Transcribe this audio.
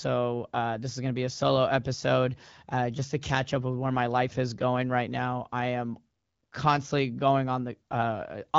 so uh, this is gonna be a solo episode, uh, just to catch up with where my life is going right now. I am constantly going on the uh,